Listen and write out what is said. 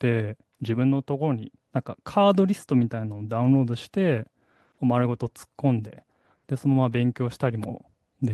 て、自分のところに、なんかカードリストみたいなのをダウンロードして、丸ごと突っ込んで、で、そのまま勉強したりもで